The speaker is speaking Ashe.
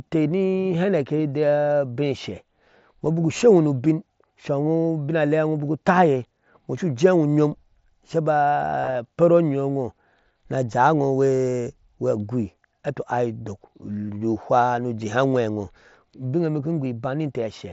inte nihenɛki daa abee ashɛ iyo bik usheŋo ni ubin ubim alea ejo bik utaye iŋo shu jedo unyom sha aba aper onyo e iŋo ni a. jada we we gui eti u ai udok ujee je uhwa ni ujehee aywɛɛ e iŋo. ubiŋŋeme nyom ki in goo ibam ni inte ashe